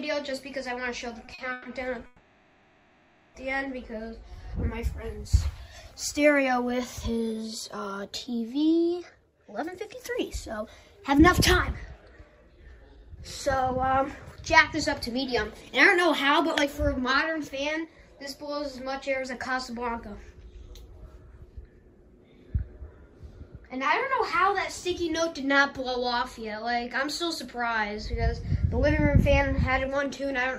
video just because I wanna show the countdown at the end because my friend's stereo with his uh, TV, 1153, so have enough time. So, um, jack this up to medium. And I don't know how, but like for a modern fan, this blows as much air as a Casablanca. And I don't know how that sticky note did not blow off yet. Like, I'm still surprised because the living room fan had one too, and I don't